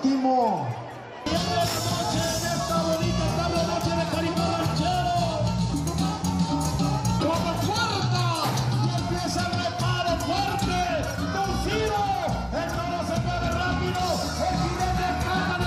último.